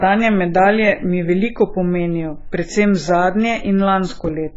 medalje mi veliko pomenijo, predvsem zadnje in lanskoletna.